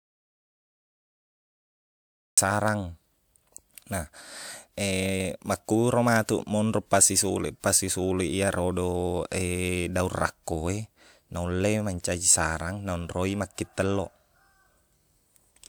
sarang nah makkuro matuq monro pasi solo i pasi solo i iyero do daung rakko e naulle mancaji sarang nonroi makkittelloq